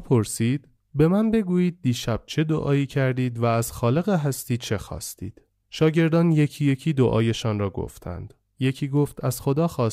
پرسید به من بگویید دیشب چه دعایی کردید و از خالق هستی چه خواستید شاگردان یکی یکی دعایشان را گفتند یکی گفت از خدا خواسته